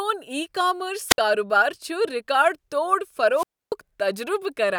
میون e-commerce کارٕبار چھ ریکارڈ توڑ فروختٗک تجربہٕ کران۔